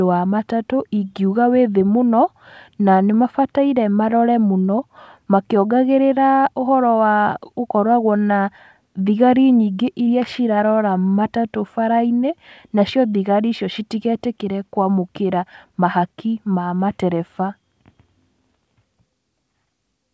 a matatũ ingiuga wĩ thí mũno, na nĩmabataire marore mũno, makĩongagĩrĩra ũhoro wa gũkoragwo na thigari nyingĩ iria cirarora matatũ bara-inĩ, nacio thigari icio citigetĩkĩre kwamũkĩra mahaki ma matereba